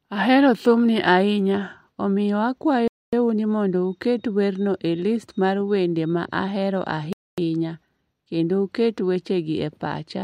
Ahero thumni ahinya, omiyo akwayou ni uket werno e list mar wende ma ahero ahinya, kendo uket wechegi e pacha.